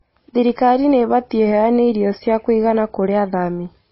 Thirikari nĩ ĩbatiĩ ĩheane irio cia kũigana kũrĩ athami